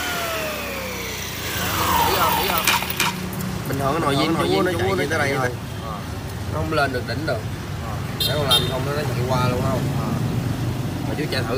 bình thường cái nồi viên chú nó chạy như tới đây thôi ờ không lên được đỉnh được nếu còn làm không nó chạy qua luôn không ờ. mà chú chạy thử